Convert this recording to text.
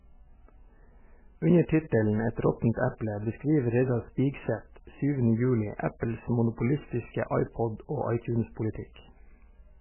Under tittelen "Et råttent eple" beskriver Reidar Spigseth 7. juli Apples monopolistiske iPod- og iTunes-politikk.